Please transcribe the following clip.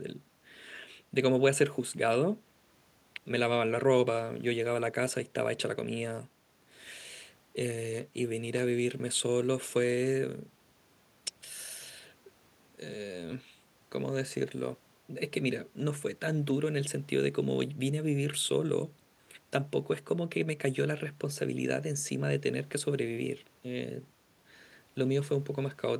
del- de cómo voy a ser juzgado, me lavaban la ropa, yo llegaba a la casa y estaba hecha la comida, eh, y venir a vivirme solo fue eh, ¿cómo decirlo? Es que mira, no fue tan duro en el sentido de como vine a vivir solo, tampoco es como que me cayó la responsabilidad encima de tener que sobrevivir. Eh, lo mío fue un poco más caótico